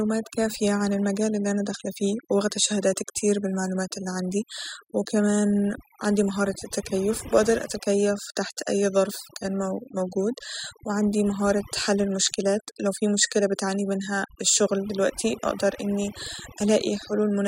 معلومات كافية عن المجال اللي أنا داخلة فيه وواخدة شهادات كتير بالمعلومات الل عندي ، وكمان عندي مهارة التكيف ، وبقدر أتكيف تحت أي ظرف كأنه موجود وعندي مهارة حل المشكلات لو في مشكلة بتعاني منها الشغل دلوقتي أقدر إني ألاقي حلول